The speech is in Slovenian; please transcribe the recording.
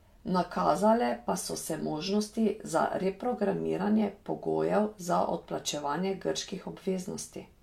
Nakazale pa so se možnosti za reprogramiranje pogojev za odplačevanje grških obveznosti.